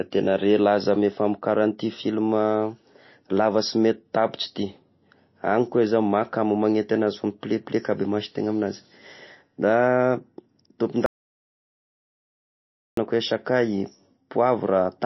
tena re laza amy famokara ity film lava sy mety tapitry ity, agny koa izao mahakamo magnety agnazy mipolepoleka aby i maso tegna amignazy, da tompon-daka magnano koa i sakay, poavra,